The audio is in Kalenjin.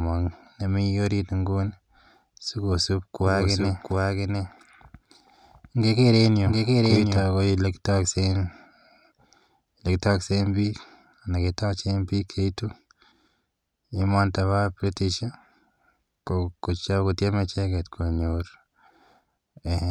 komang' ne mi orit inguni sikosup kowa akine. Ngeker en yutok, koitok ko ole kitaksen piik anan ketachen pik che itu emaniton pa British kotieme icheget konyor